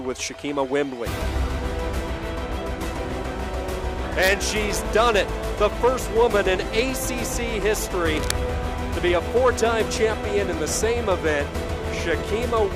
with Shakima Wimbley and she's done it. The first woman in ACC history to be a four-time champion in the same event, Shakima